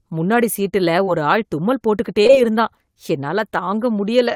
முன்னாடி சீட்டில ஒரு ஆள் தும்மல் போட்டுக்கிட்டே இருந்தான் என்னால தாங்க முடியல.